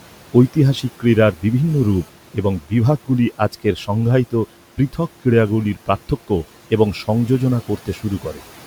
ঐতিহাসিক ক্রীড়ার বিভিন্ন রূপ এবং বিভাগগুলি আজকের সংজ্ঞায়িত পৃথক ক্রীড়াগুলির পার্থক্য এবং সংযোজনা করতে শুরু করে।